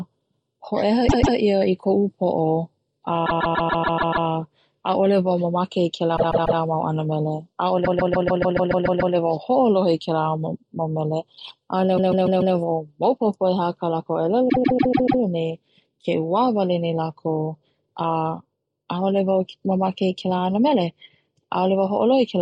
ho'eha ia i ko'u po'o a 'a'ole wau mamake kela 'ano mele, 'a'ole wau ho'olohe i kela 'ano mele 'a'ole wau maopopo he aha ka lakou e 'olelo nei ke uwa wale nei lakou a 'a'ole mamake wau i kela 'ano mele a 'a'ole wau ho'olohe ikela